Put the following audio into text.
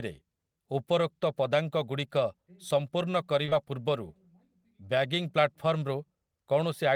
ଉପରୋକ୍ତ ପଦାଙ୍କ ଗୁଡ଼ିକ ସମ୍ପୂର୍ଣ୍ଣ କରିବା ପୂର୍ବରୁ ବ୍ୟାଗିଂ ପ୍ଲାଟଫର୍ମରୁ କୌଣସି